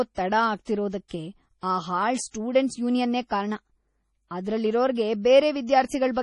ತಡ ಆಗ್ತಿರೋದಕ್ಕೆ ಆ ಹಾಳ್‌ ಸ್ಟೂಡೆಂಟ್ಸ್‌ ಯೂನಿಯನ್ನೇ ಕಾರಣ. ಅದ್ರಲ್ಲಿರೋರ್ಗೆ ಬೇರೆ ವಿದ್ಯಾರ್ಥಿಗಳ್‌